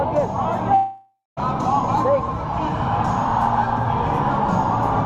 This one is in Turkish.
Hayır. Hayır.